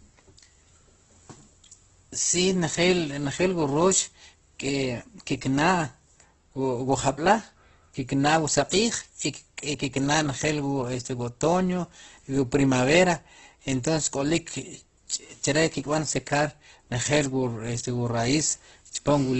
Si njel, njel wu roox ki' ki'knaa' wu jab'laj ki'knaa' wu saq'iij i ki knaa' njel wu otoño wu primavera entonces k'olik chre'ki' kb'an cekar njel wu raiz chpom wu